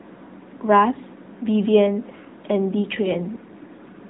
Ras Vivien and Dequan